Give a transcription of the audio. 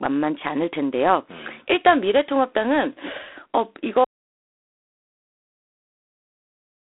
만만치 않을 텐데요. 음. 일단 미래통합당은 어 이거